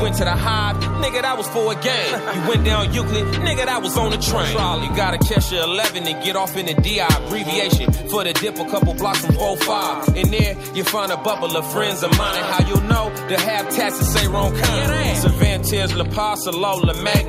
went to the hive, nigga I was for a game. You went down Euclid, nigga, that was on the train. Trolley, gotta catch your 11 and get off in the DI abbreviation. For the dip, a couple blocks from 45. And In there, you find a bubble of friends of mine. And how you know? The tats to say wrong kind. Cervantes, La Paz, Lola, Magnus.